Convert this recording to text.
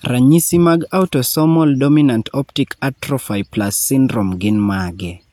ranyisi mag Autosomal dominant optic atrophy plus syndrome gin mage?